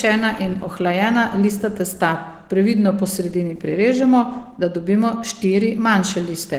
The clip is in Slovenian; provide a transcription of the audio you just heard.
pečena in ohlajena lista testa previdno po sredini prerežemo, da dobimo štiri manjše liste.